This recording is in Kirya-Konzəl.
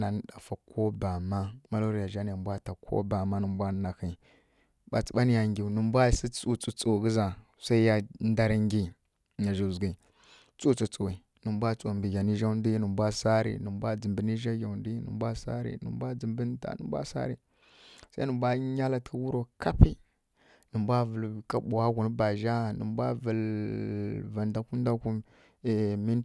nanǝ ko bama ko bama nǝ mbwa nhaghǝ, ɓacǝɓa nǝya nggyiw, nǝ mbwa sǝghǝ tsǝ tsǝw ghǝza, swai ya ndarǝ nggyi nǝ zhi zughǝi, tsǝw tsǝ tsǝw nǝ mbwa tsǝw mbǝ ghya ninja ndwi nǝ mbwa sarǝ nǝ mbwa dzǝmbǝ mbǝ ninja ghya ndwi nǝ mbwa sarǝ nǝ mbwa dzǝmbǝ nǝ zha nǝ mbwa sarǝ, nǝ mbwa dzǝmbǝ nǝ nta nǝ mbwa sarǝ gwi nǝ mbwa lǝlanya ntǝkǝi uro kapǝi nǝ mbwa vǝlǝ kaɓowa ghun bazha nǝ mbwa ˈyi mntiya